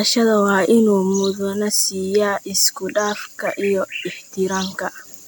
waa in uu mudnaan siiyaa isku-dhafka iyo ixtiraamka.